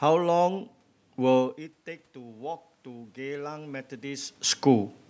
how long will it take to walk to Geylang Methodist School